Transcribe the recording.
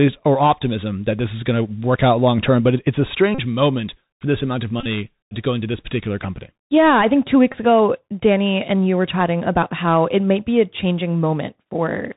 least, or optimism that this is going to work out long term. But it's a strange moment for this amount of money to go into this particular company. Yeah, I think two weeks ago, Danny and you were chatting about how it might be a changing moment for